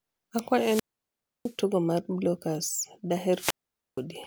akwayo tugo mar blokus daher kodi